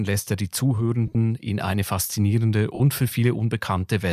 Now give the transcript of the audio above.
lässt er die Zuhörenden in eine faszinierende und für viele unbekannte